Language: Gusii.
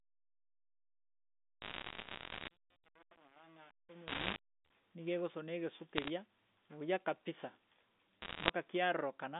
omonwe oye yasona. Ekeene nabo okonyora ng'a enyoni, niga ekosona egesu keria buya kapisa, mpaka kiarorokana